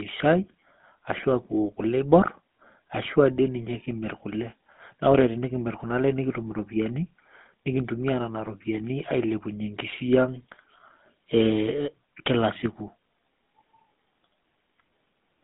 shaai ashua kiwok kule eibor ashua dii ninye kimir kule naa ore tenekimir kuna le nikitum iropiyiani nikintumia nena ropiyiani ailepunyie enkishui ang ee kila siku .